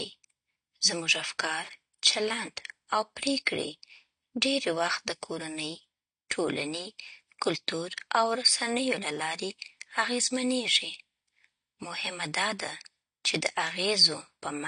زموږ افکار، چلند، او پرېکړې ډېری وخت د کورنۍ، ټولنې، کلتور، او رسنیو له لارې اغېزمنېږي. مهمه دا ده چې د اغېزو په